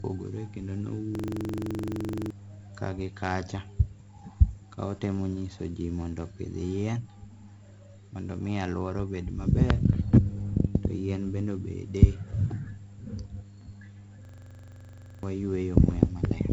kendo ne owuotho kaa gi kacha kotemo nyiso ji mondo opith yien mondo omi aluora obed maler yien bende obede wayueyo maber